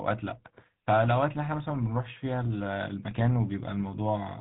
واوقات لا فالاوقات اللي احنا مثلا ما بنروحش فيها ال- المكان وبيبقى الموضوع